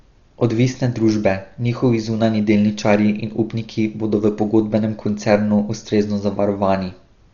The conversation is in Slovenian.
Odvisne družbe, njihovi zunanji delničarji in upniki bodo v pogodbenem koncernu ustrezno zavarovani.